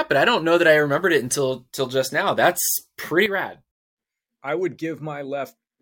but I don't know that I remembered it until till just now. That's pretty rad. I would give my left